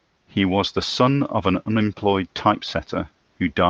He was the son of an unemployed typesetter, who died